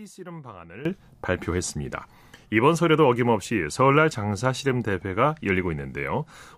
K씨름 방안을 발표했습니다. 이번 설에도 어김없이 설날 장사 씨름 대회가 열리고 있는데요.